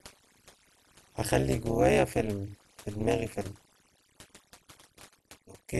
هخلي جوايا فيلم في دماغي فيلم اوكي